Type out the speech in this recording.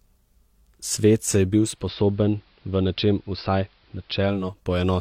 Svet se je bil sposoben v nečem vsaj načelno poenotiti.